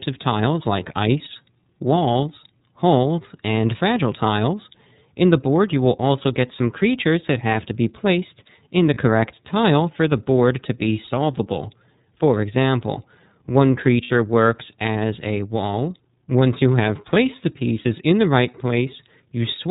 of tiles like ice, walls, holes, and fragile tiles. In the board, you will also get some creatures that have to be placed in the correct tile for the board to be solvable. For example, one creature works as a wall. Once you have placed the pieces in the right place, you swipe